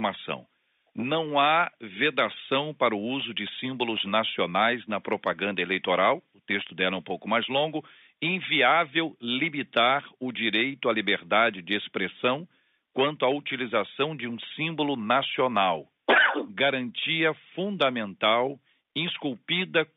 afirmação: não há vedação para o uso de símbolos nacionais na propaganda eleitoral. O texto dela é um pouco mais longo. Inviável limitar o direito à liberdade de expressão quanto à utilização de um símbolo nacional garantia fundamental esculpida